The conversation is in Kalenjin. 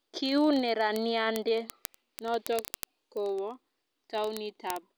kiuu neraniande noto kowo townitab